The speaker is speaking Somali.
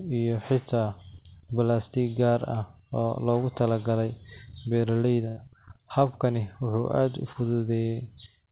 iyo xitaa balaastiig gaar ah oo loogu tala galay beeralayda. Habkani wuxuu aad uga faa’iideeyaa